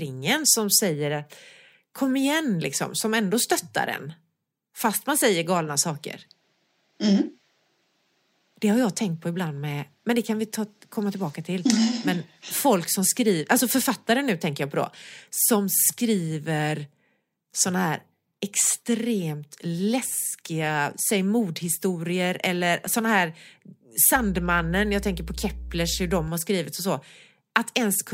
omkring en som säger att kom igen liksom, som ändå stöttar en fast man säger galna saker. Mm. Det har jag tänkt på ibland med, men det kan vi ta, komma tillbaka till. Men folk som skriver, alltså författare nu tänker jag på då, som skriver sådana här extremt läskiga, säg mordhistorier eller sådana här Sandmannen, jag tänker på Keplers, hur de har skrivit och så. Att ens kunna